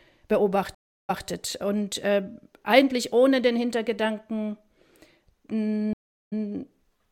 beobachtet. Und äh, eigentlich ohne den Hintergedanken mh, mm,